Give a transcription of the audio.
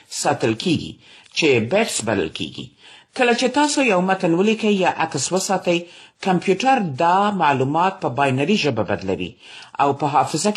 ساتل کېږي، چې بټس بلل کېږي. کله چې تاسو یو متن ولیکئ یا عکس وساتئ، کمپیوټر دا معلومات په باینري ژبه بدلوي او په حافظه